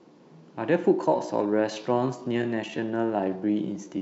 Are There Food Courts Or restaurants near National Library